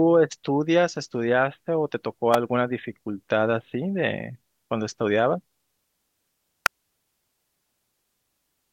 estudias, estudiaste o te tocó alguna dificultad así de cuando estudiabas?